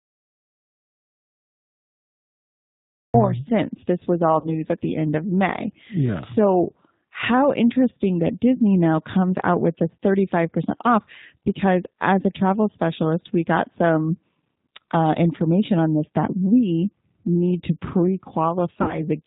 more mm. since this was all news at the end of May. Yeah. So how interesting that Disney now comes out with this 35% off because as a travel specialist we got some uh, information on this that we need to pre qualify the